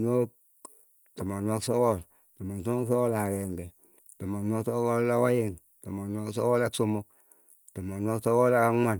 sogol. tamanwagik sogol ak ageng'e, tamanwagik sogol ak aeng, tamanwagik sogol ak somok, tamanwagik sogol ak angwan,